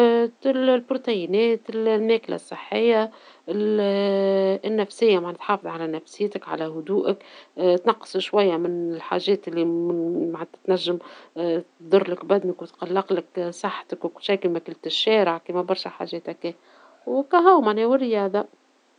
بسيطة وتزيد في الوزن مع الوقت. حاول تركز على تمارين الجسم الكلي، وخصص وقت للراحة. الأكل الصحي مهم، وبهذا باش تشوف نتائج مبهرة.